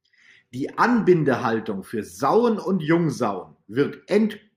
Die Anbindehaltung für Sauen und Jungsauen wird endgültig